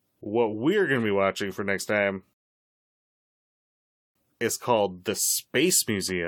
What we're going to be watching for next time is called The Space Museum.